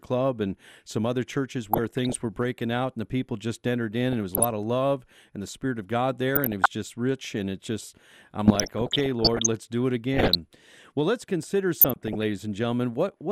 club and some other churches where things were breaking out and the people just entered in and it was a lot of love and the spirit of god there and it was just rich and it just i'm like okay lord let's do it again well let's consider something ladies and gentlemen what what